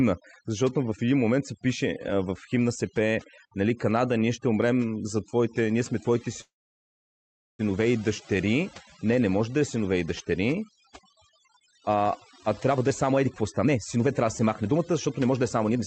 химна, защото в един момент се пише, в химна се пее, нали, Канада, ние ще умрем за твоите, ние сме твоите синове и дъщери. Не, не може да е синове и дъщери. А, а трябва да е само еди какво там. Не, синове трябва да се махне думата, защото не може да е само ние. Не